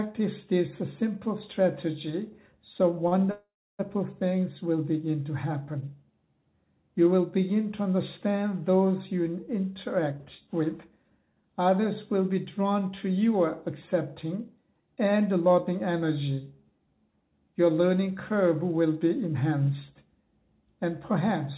practice this simple strategy, some wonderful things will begin to happen. You will begin to understand those you interact with. Others will be drawn to your accepting and developing energy, your learning curve will be enhanced. And perhaps